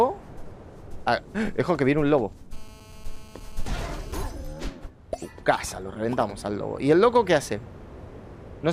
Ah, dejo que viene un lobo. casa, lo reventamos al lobo. ¿Y el loco qué hace? No